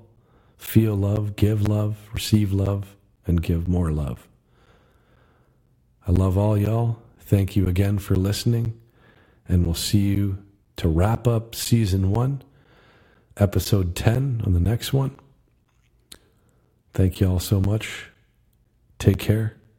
feel love, give love, receive love, and give more love. I love all y'all. Thank you again for listening, and we'll see you to wrap up season one, episode 10 on the next one. Thank you all so much. Take care.